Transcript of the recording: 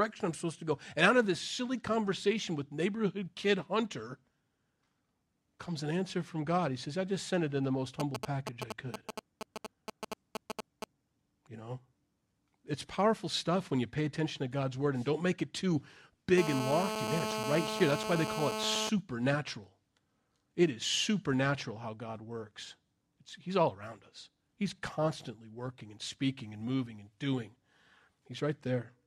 direction I'm supposed to go. And out of this silly conversation with neighborhood kid Hunter, comes an answer from God. He says, I just sent it in the most humble package I could. You know? It's powerful stuff when you pay attention to God's word and don't make it too big and lofty. Man, it's right here. That's why they call it supernatural. It is supernatural how God works. It's, he's all around us, He's constantly working and speaking and moving and doing. He's right there.